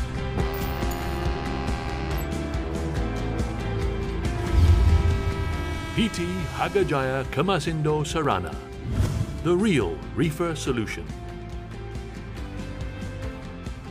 PT Hagajaya Kemasindo Sarana, the real reefer solution.